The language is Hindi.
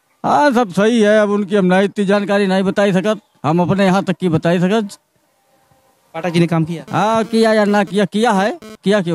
हाँ सब सही है अब उनकी हम ना इतनी जानकारी नहीं बताई सकत हम अपने यहाँ तक की बताई सकत पाठक जी ने काम किया हाँ किया यार ना किया किया है किया क्यों